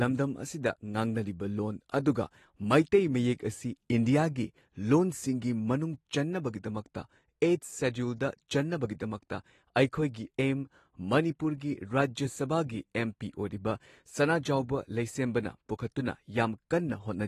ꯂꯝꯗꯝ ꯑꯁꯤꯗ ꯉꯥꯡꯅꯔꯤꯕ ꯂꯣꯟ ꯑꯗꯨꯒ ꯃꯩꯇꯩ ꯃꯌꯦꯛ ꯑꯁꯤ ꯏꯟꯗꯤꯌꯥꯒꯤ ꯂꯣꯟꯁꯤꯡꯒꯤ ꯃꯅꯨꯡ ꯆꯟꯅꯕꯒꯤꯗꯃꯛꯇ ꯑꯥꯏꯇ ꯁꯦꯗꯨꯜꯗ ꯆꯟꯅꯕꯒꯤꯗꯃꯛꯇ ꯑꯩꯈꯣꯏꯒꯤ ꯑꯦꯝ ꯃꯅꯤꯄꯨꯔꯒꯤ ꯔꯥꯖ꯭ꯌꯥ ꯁꯚꯥꯒꯤ ꯑꯦꯝ ꯄꯤ ꯑꯣꯢꯔꯤꯕ ꯁꯅꯥꯖꯥꯎꯕ ꯂꯩꯁꯦꯝꯕꯅ ꯄꯨꯈꯠꯇꯨꯅ ꯌꯥꯝ ꯀꯟꯅ